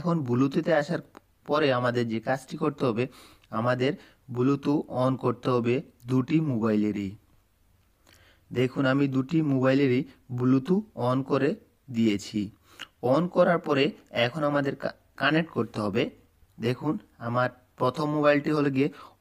এখন ব্লুটুতে আসার পরে আমাদের যে কাজটি করতে হবে আমাদের ব্লুটু অন করতে হবে দুটি মোবাইলেরই দেখুন আমি দুটি মোবাইলেরই ব্লুটু অন করে দিয়েছি অন করার পরে এখন আমাদের কানেক্ট করতে হবে দেখুন আমার প্রথম মোবাইলটি হলো গিয়ে